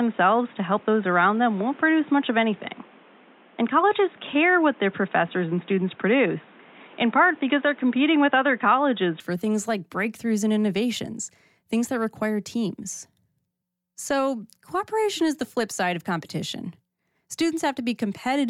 themselves to help those around them won't produce much of anything. And colleges care what their professors and students produce, in part because they're competing with other colleges for things like breakthroughs and innovations, things that require teams. So, cooperation is the flip side of competition. Students have to be competitive